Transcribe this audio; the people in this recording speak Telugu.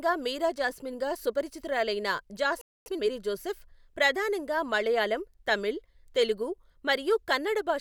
మీరా జాస్మిన్గా సుపరిచితురాలైన జాస్మిన్ మేరీ జోసెఫ్, ప్రధానంగా మలయాళం, తమిళ్, తెలుగు, మరియు కన్నడ